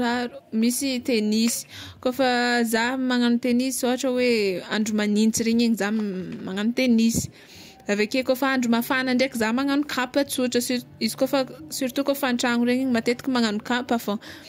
kiraro, misy tenisy, kôfa zah magnagno tenisy ôhatra hoe andro magnintsy regny igny zah magnagno tenisy aveke kôfa andro mafana ndraiky zah magnagno kapa tsotra sur- izy kôfa surtout kôfa an-tragno regny igny matetiky magnagno kapa fôgna,